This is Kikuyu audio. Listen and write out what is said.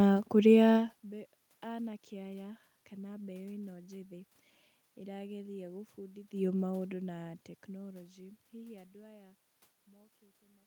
kũrĩa mbe anake aya, kana mbeũ ĩno njĩthĩ ĩrageria kũbundithio maũndũ na teknorojĩ. Hihi andũ aya mokĩte